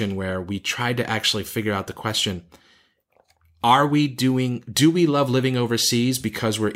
where we tried to actually figure out the question are we doing do we love living overseas because we're